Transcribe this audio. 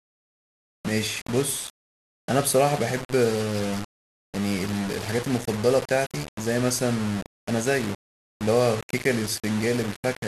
ماشي بص أنا بصراحة بحب آه، يعني ال- الحاجات المفضلة بتاعتي زي مثلا أنا زيه اللي هو كيكة الإسفنجية بالفاكهة